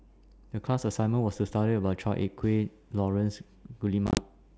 The class assignment was to study about Chua Ek Kay Laurence Guillemard